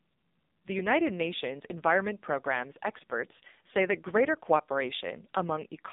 The United Nations Environment Program's experts say that greater cooperation among